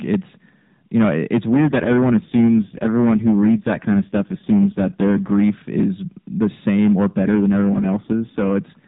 it's you know it's weird that everyone assumes everyone who reads that kind of stuff assumes that their grief is the same or better than everyone else's. So it's